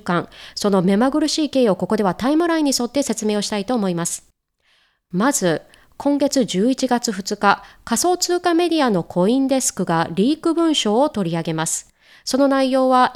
間その目まぐるしい経緯をここではタイムラインに沿って説明をしたいと思いますまず今月11月2日仮想通貨メディアのコインデスクがリーク文書を取り上げますその内容は